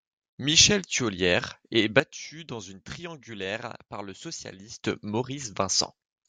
Michel Thiollière est battu dans une triangulaire par le socialiste Maurice Vincent.